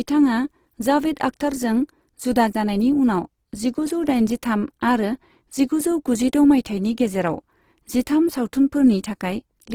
बिथाङा जाबेद आख्तारजों जुदा जानायनि उनाव जिगुजौ दाइनजिथाम आरो जिगुजौ गुजिद' माइथायनि गेजेराव जिथाम सावथुनफोरनि थाखाय